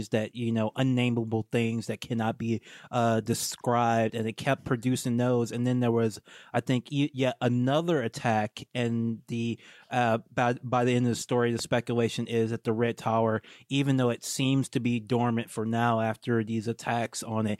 that, you know, unnameable things that cannot be uh, described. And it kept producing those. And then there was, I think, yet another attack and the uh, by, by the end of the story, the speculation is that the Red Tower, even though it seems to be dormant for now after these attacks on it,